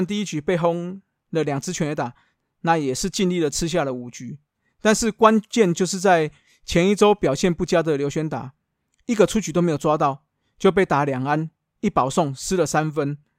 第一局被轰了两次全垒打，那也是尽力的吃下了五局。但是关键就是在前一周表现不佳的刘玄达，一个出局都没有抓到，就被打两安一保送，失了三分。